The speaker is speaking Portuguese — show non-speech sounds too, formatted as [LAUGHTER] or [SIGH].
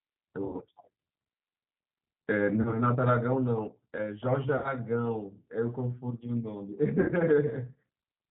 Eu gosto. É, não, Renato Aragão não. É Jorge Aragão. Eu confundi o nome. [LAUGHS]